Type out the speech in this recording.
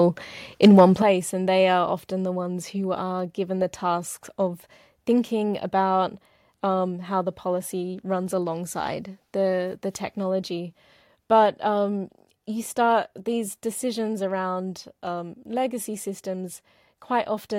in one place. And they are often the ones who are given the tasks of thinking about um, how the policy runs alongside the the technology. But um, you start these decisions around um, legacy systems quite often